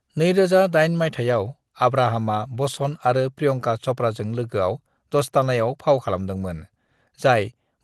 "2008 मायथाइयाव, आब्राहामा बच्चन आरो प्रियंका चपड़ाजों लोगोआव दोस्तानायाव फाव खालामदोंमोन, जाय